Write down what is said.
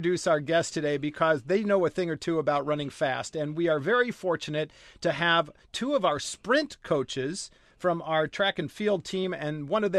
introduce our guest today because they know a thing or two about running fast. And we are very fortunate to have two of our sprint coaches from our track and field team, and one of